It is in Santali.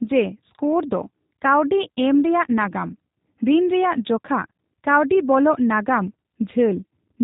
ᱡᱮ ᱥᱠᱳᱨ ᱫᱚ ᱠᱟᱹᱣᱰᱤ ᱮᱢ ᱨᱮᱭᱟᱜ ᱱᱟᱜᱟᱢ, ᱨᱤᱱ ᱨᱮᱭᱟᱜ ᱡᱚᱠᱷᱟ, ᱠᱟᱹᱣᱰᱤ ᱵᱚᱞᱚᱜ ᱱᱟᱜᱟᱢ ᱡᱷᱟᱹᱞ,